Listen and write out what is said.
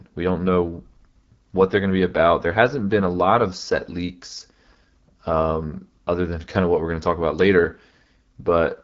We don't know what they're going to be about. There hasn't been a lot of set leaks. Um, other than kind of what we're going to talk about later. But